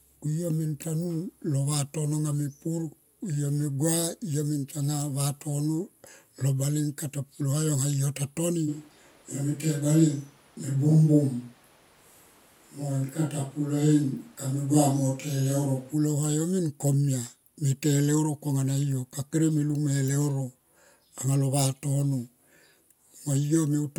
Ku yo me ntanun lo vatono anga mepur yo me gua yo me tanga vatono lo balengkem ta puloua yo anga yo ta noni. Yo mete e bale me bumbum moika ta puloeng kame gua mo te eleuro. Pulo hua yo mi kom ya mete eleuro konga na yo ka kere me lung mo eleuro anga lo vatono mo yo me utor